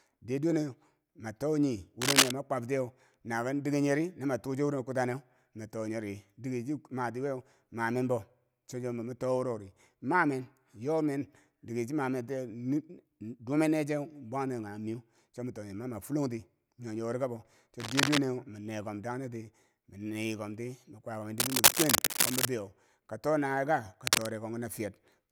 Diye duweneu ma to nyi wureno yama kwabtiyeu na kin dike nyeri, no ma tuu chowureno kutanneu, mato nyori, dike chi mati wiyeu mamembo. chocho bo mi to wuro ri mamen, yomen, dike chi mamen tiyeu duume ne cheu bwang men kanghe miu cho mi to nyori mi mama fulong ti nyo yori kabo to diye duweneu ma nekom dangne ti mi niyikom ti mikwakimen dirti miki ken, kom bibeiyo, ka to nawiye ka? ka tore komki na fiyer,